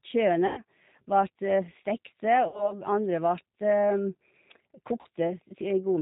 kjøene vart stekte, og andre vart kokte, t til god